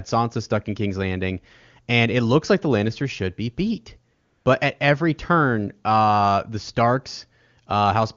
Sansa's stuck in King's Landing, and it looks like the Lannisters should be beat. But at every turn, uh, the Starks, uh, House